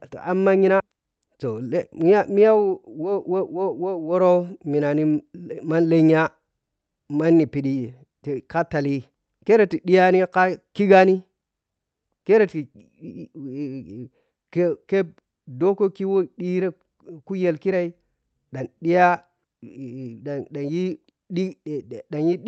am maghina toh lea miya miya wowo wan mhinanij le malenya manni phidi ki khatal, ti ɗhiyani khighani keriti kekepp dokoki wo ɗiti kuytel kirei ɗan dhiya ɗan yi de ɗan yi